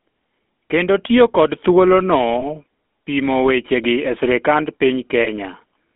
kendo tiyo kod thuolono pimo wechegi e sirikand piny Kenya